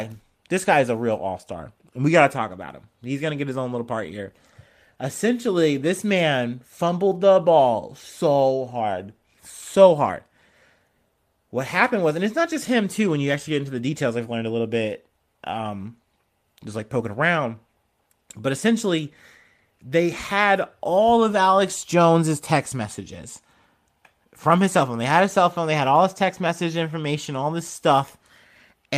this guy is a real all star, and we gotta talk about him. He's gonna get his own little part here. Essentially, this man fumbled the ball so hard, so hard. What happened was, and it's not just him too. When you actually get into the details, I've learned a little bit, um, just like poking around. But essentially, they had all of Alex Jones's text messages from his cell phone. They had his cell phone, they had all his text message information, all this stuff,